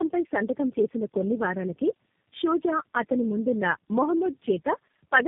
సంతకం చేసిన కొన్ని వారాలకే, షుజా అతని ముందున్న మహమూద్ చేత